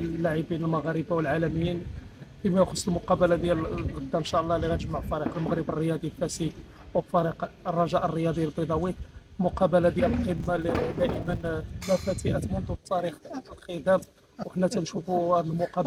اللاعبين المغاربه والعالميين فيما يخص المقابله ديال غدا ان شاء الله اللي غتجمع فريق المغرب الرياضي الفاسي وفريق الرجاء الرياضي البيضاوي مقابله ديال القمه دائما لا فاتئه منذ التاريخ الخضاب وحنا تنشوفوا هذه